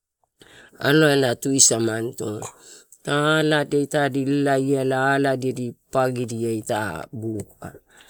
alai tu samanito, aladia ita di lalaiala aladia di papagidia ita buka.